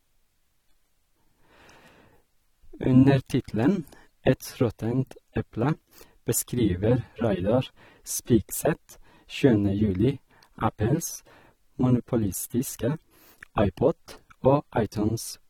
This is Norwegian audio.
Under tittelen «Et råttent eple» beskriver Reidar Spigseth 7. juli Apples monopolistiske iPod- og iTunes-politikk.